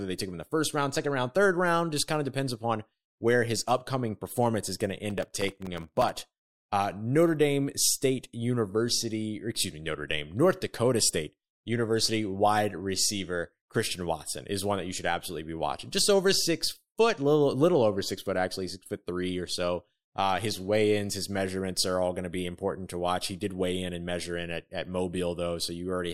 they take him in the first round, second round, third round, just kind of depends upon where his upcoming performance is going to end up taking him. But uh, Notre Dame State University, or excuse me, Notre Dame, North Dakota State University wide receiver Christian Watson is one that you should absolutely be watching. Just over six foot, little little over six foot actually, six foot three or so. Uh, his weigh-ins, his measurements are all going to be important to watch. He did weigh in and measure in at, at Mobile though, so you already